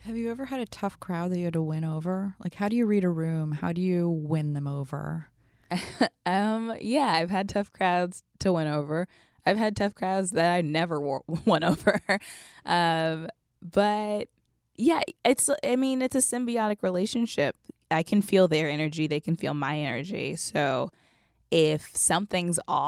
Have you ever had a tough crowd that you had to win over? Like how do you read a room? How do you win them over? um yeah, I've had tough crowds to win over. I've had tough crowds that I never won over. um but yeah, it's I mean, it's a symbiotic relationship. I can feel their energy, they can feel my energy. So if something's